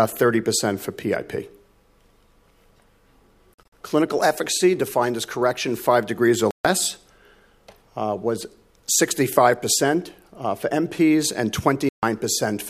about 30% for PIP. Clinical efficacy, defined as correction five degrees or less, uh, was 65% uh, for MPs and 29% for